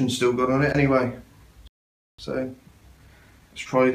still good on it anyway. So let's try this